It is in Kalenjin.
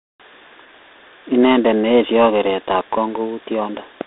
Inendet ne eesyoi kereetap kong' ko uu tyondo .